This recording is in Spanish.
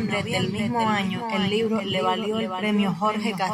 noviembre del mismo año el libro le valió el Premio